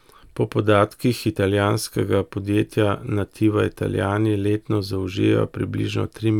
Po podatkih italijanskega podjetja Nativa Italijani letno zaužijejo približno tri